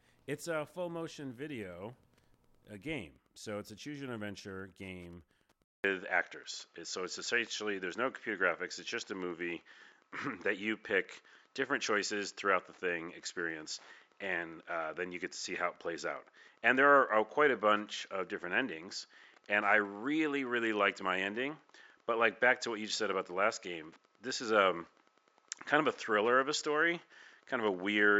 It's a full motion video a game. So it's a choose your adventure game with actors. So it's essentially, there's no computer graphics. It's just a movie that you pick different choices throughout the thing experience. And uh, then you get to see how it plays out. And there are uh, quite a bunch of different endings. And I really, really liked my ending. But like back to what you just said about the last game, this is a um, kind of a thriller of a story, kind of a weird,